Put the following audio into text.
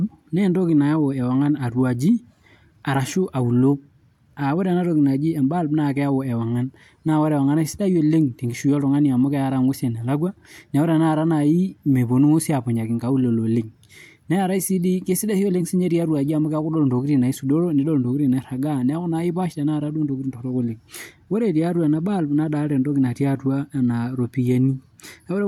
naa keyau ewongan atuaji ashuu auluo kisidai amuu kiaraa nguesin enelakua neeku mitoki aanyikaki nkaulele naa kisidai sii doi tiatuaji amuu keeku idol intokiting nairagaa. Ore tiatua ena bulb naa kadoolta